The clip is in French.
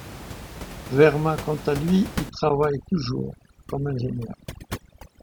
Verma quant à lui y travaille toujours, comme ingénieur.